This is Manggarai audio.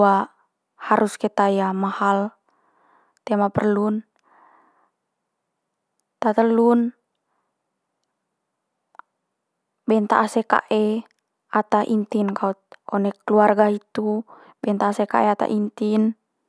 harus keta mahal, toe ma perlun. Te telu'n benta ase kae ata inti'n kaut one keluarga hitu benta ase kae ata inti'n.